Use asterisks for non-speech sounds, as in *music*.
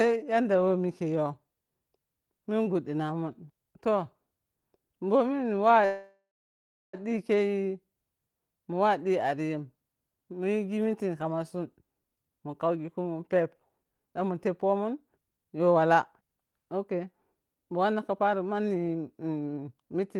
sai yadda whe mikei yo min guɗɗinamun toh, bominniwa dhi kei muwa ɗhi ariyin muyigi meeting kamasun mukaugi kumun pep ɗan mun teppomun yowala ok, bho wanna ka paro manni *hesitation* meeting